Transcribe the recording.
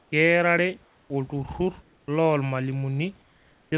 Kearare olturrur loo lmalimuni